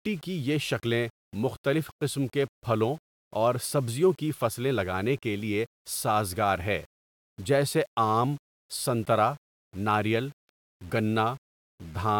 کی یہ شکلیں مختلف قسم کے پھلوں اور سبزیوں کی فصلیں لگانےکے لیے سازگار ہے جیسے آم، سنترا، ناریل، گنا، دھان،